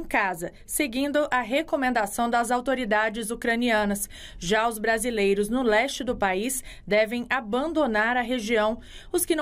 casa, seguindo a recomendação das autoridades ucranianas. Já os brasileiros no leste do país devem abandonar a região. Os que não